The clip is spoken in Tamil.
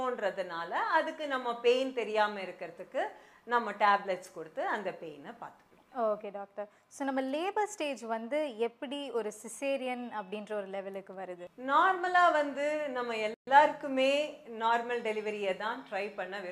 இருக்கும்ன்றதுனால அதுக்கு நம்ம பெயின் தெரியாமல் இருக்கிறதுக்கு நம்ம டேப்லெட்ஸ் கொடுத்து அந்த பெயினை பார்த்து ஓகே டாக்டர் ஸோ நம்ம லேபர் ஸ்டேஜ் வந்து எப்படி ஒரு சிசேரியன் அப்படின்ற ஒரு லெவலுக்கு வருது நார்மலாக வந்து நம்ம எல்லாருக்குமே நார்மல் டெலிவரியை தான் ட்ரை பண்ண